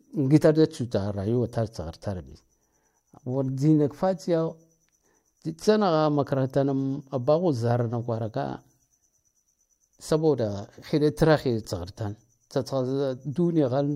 ngitar da ngitar da chuta rayuwatar tsghartar bi wur tinak fatsiya tsitsanagha makarantanam baghud zarana kwaraka sabod khiɗatra khitsghrtarna tsatskha duni ghalna